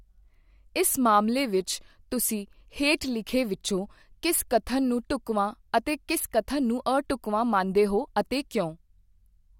ਇਸ ਮਾਮਲੇ ਵਿੱਚ ਤੁਸੀਂ ਹੇਠ ਲਿਖੇ ਵਿੱਚੋਂ ਕਿਸ ਕਥਨ ਨੂੰ ਢੁੱਕਵਾਂ ਅਤੇ ਕਿਸ ਕਥਨ ਨੂੰ ਅਢੁੱਕਵਾਂ ਮੰਨਦੇ ਹੋ ਅਤੇ ਕਿਉਂ?